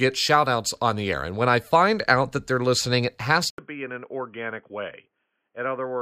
get shoutouts on the air. And when I find out that they're listening, it has to be in an organic way. In other